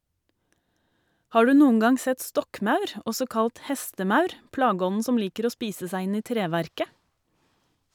Har du noen gang sett stokkmaur, også kalt hestemaur, plageånden som liker å spise seg inn i treverket?